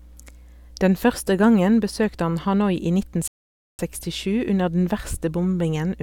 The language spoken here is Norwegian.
Den første gangen besøkte han Hanoi i 1967 under den verste bombingen